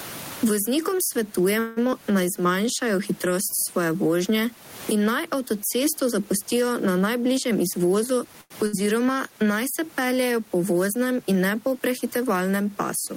Voznikom svetujemo, naj zmanjšajo hitrost svoje vožnje in naj avtocesto zapustijo na najbližjem izvozu oziroma naj se peljejo po voznem in ne po prehitevalnem pasu.